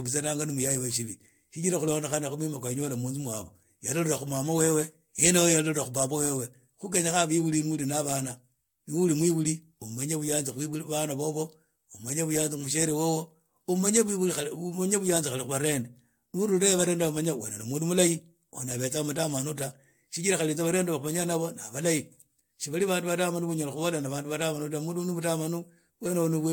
bakhubizana no muyaye webe shibi kholondekhana na mwima kwa yalola munzu mwabo yalola khu mama wewe na alola khu abab wewe khu khenyekha bibuli muli na bana, ni uli mwibuli omanye buyanzi khu bana bobo umanye buyanzi khu mushiere wobo umanye…umanye buyanzi khali khu barende, barende bamanye obeza mundu mulahi khandi abeza mutamanu ta tsijira lhali barende ba khumenya nabo bali bandu balahi tsi ni bandu ba unyala khubola ni bandu badanu ta mundu oli mudamamu ovwo nu